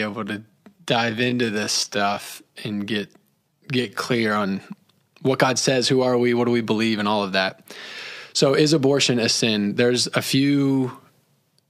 able to dive into this stuff and get, get clear on what God says, who are we, what do we believe, and all of that. So, is abortion a sin? There's a few